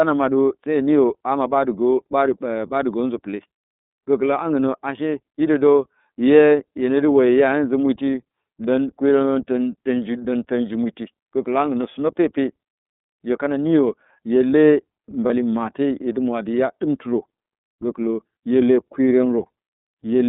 kana maaɗə se niyo ama ama ɓasɨ niyo, a maa ɓaa dɨ gə zɨ-pɨɨlei gə kɨlə hangɨn nə, a shee itə də hye, iye nə dɨ woyi, hye a zɨ inwitti dəng kwirərən tən, tən, dəng tə ji-mwitti gəkɨlə hangɨn nə sɨnə pepe, hye kana niyo hye le mbale mate, hye dɨ mwa adɨ hya ɗɨ tɨrə gakɨlə hye le kwirərə, hye